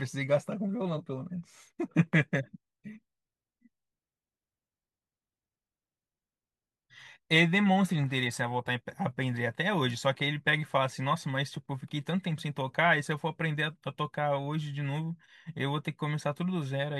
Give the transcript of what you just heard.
precisei gastar com violão, pelo menos. Ele demonstra interesse a voltar a empre- a aprender até hoje, só que aí ele pega e fala assim: Nossa, mas tipo, eu fiquei tanto tempo sem tocar, e se eu for aprender a a tocar hoje de novo, eu vou ter que começar tudo do zero, aí